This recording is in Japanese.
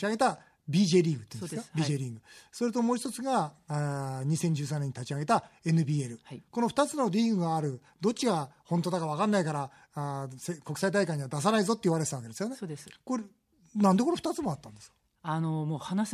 ち上げた BJ リーグっていうんですか BJ リーグ、それともう一つがあ2013年に立ち上げた NBL、はい、この2つのリーグがあるどっちが本当だか分かんないからあ国際大会には出さないぞって言われてたわけですよね。そうですこれなんでこれ2つもあったんですかあのもう話せ